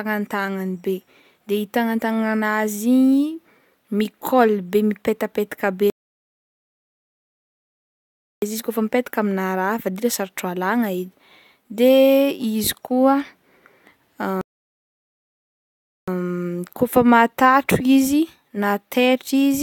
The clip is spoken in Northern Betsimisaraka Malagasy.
tagnatagnany be de i tagnatagnanazy i micolle be mipetapetaka be zay izy kaofa mipetaka amina raha fa dila sarotra alagna i de izy koa kaofa matahotro izy na taitra izy